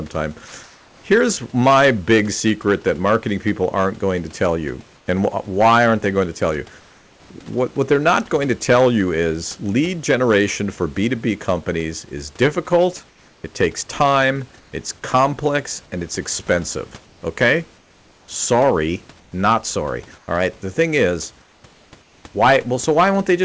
sometime. Here's my big secret that marketing people aren't going to tell you and wh- why aren't they going to tell you? What, what they're not going to tell you is lead generation for B2B companies is difficult, it takes time, it's complex, and it's expensive. Okay? Sorry, not sorry. All right. The thing is, why? Well, so why won't they